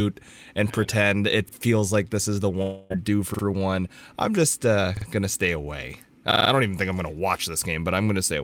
and pretend. It feels like this is the one due for one. I'm just uh, gonna stay away. I don't even think I'm gonna watch this game, but I'm gonna stay